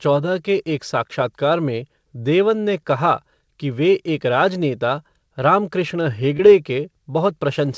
चौदह के एक साक्षात्कार में, देवन ने कहा कि वे एक राजनेता, रामकृष्ण हेगड़े, के बहुत प्रशंसक